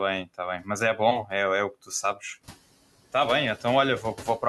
bem, tá bem. Mas é bom, é, é o que tu sabes. Tá bem, então olha, vou, vou